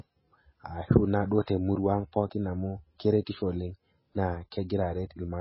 ashu na duo temurua aang pookinamu keretisho oleng na kegira aret irmaasai